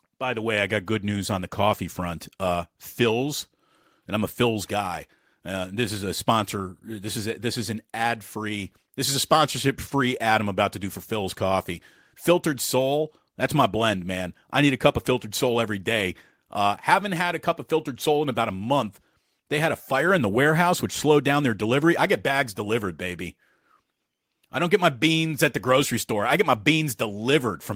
By the way, I got good news on the coffee front. Uh, Philz and I'm a Philz guy. Uh, this is a sponsor. This is a, this is an ad free. This is a sponsorship free ad I'm about to do for Philz Coffee. Philtered Soul. That's my blend, man. I need a cup of philtered soul every day. Uh, haven't had a cup of philtered soul in about a month. They had a fire in the warehouse, which slowed down their delivery. I get bags delivered, baby. I don't get my beans at the grocery store. I get my beans delivered from